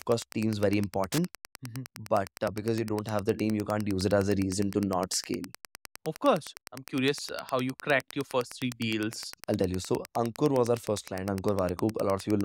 course, team's very important, mm-hmm. but uh, because you don't have the team, you can't use it as a reason to not scale. Of course. I'm curious uh, how you cracked your first three deals. I'll tell you. So, Ankur was our first client, Ankur Warikoo. A lot of people